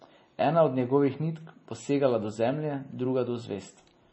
Ena od njegovih nitk bo segala do zemlje, druga do zvezd.